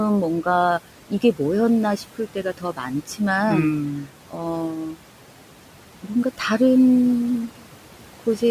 뭔가 이게 뭐였나 싶을 때가 더 많지만 음. 어 뭔가 다른